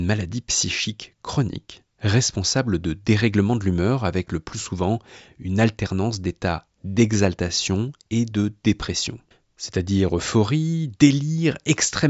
maladie psychique chronique, responsable de dérèglements de l'humeur avec le plus souvent une alternance d'états d'exaltation et de dépression c'est-à-dire euphorie, délire, extrême